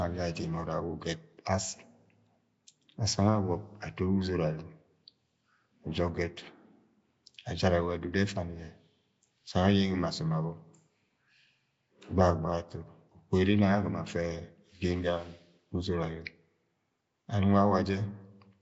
abi adim or aula ugẹ asi asang-a-awob ato ga uzod ayọ ajog ga etu a jat awa edu du-efami ye asang ayenge ma asọm abọ gbahagbaha ato, okpuga ere inang yẹ agọmọ igen ga uzod ayọ anung awa jẹ